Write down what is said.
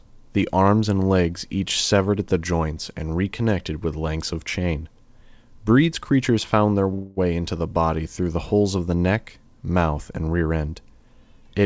the arms and legs each severed at the joints and reconnected with lengths of chain breeds creatures found their way into the body through the holes of the neck, mouth, and rear end. It